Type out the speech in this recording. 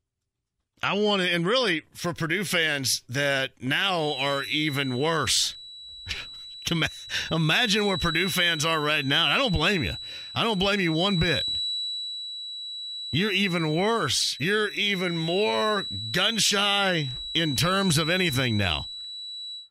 I wanted, and really for Purdue fans that now are even worse imagine where Purdue fans are right now. I don't blame you. I don't blame you one bit. You're even worse. You're even more gun shy in terms of anything now.